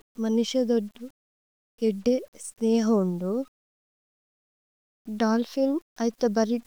മനിശ। ദോദ്ദു ഏദ്ദേ ഇസ്ദേ ഹോ ഓന്ദോ ദോല്ഫിന് ഐഥ ബരിത്।